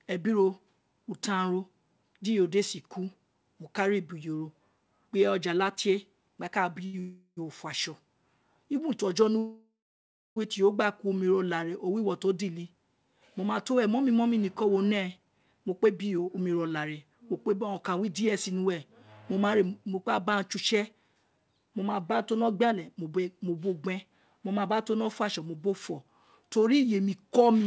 ebi ro utan ro, di iyoro ēē si ku ino ka re ubo iyoro kpe ojijala tie gba ka bi iyoro fo aso even to ojo nuwe ti iyoro gba ku, omere olāāre o wi water odili mo ma to uwe mummy mummy niko wo ne wo kpe bi omere okare mo kpe ba okan ti owi dose ni uwe mo wa re mo kpe ba aghan se use mo maba ti o no gba ale mo bo gben mo ma ba to wino fo aso mo bo fo teri iye miko mi